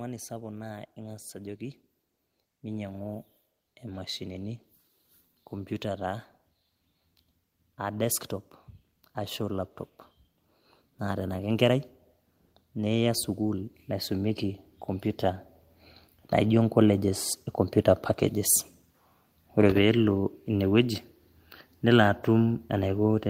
sapuk naa ing'as ajoki minyang'u imashinini, komputa taa a desktop ashuu laptop naa tenake enkerai, niya sukuul naisumieki komputa naijo ncolleges e computer packages. Ore peelo ine wueji nelo atum enaiko pee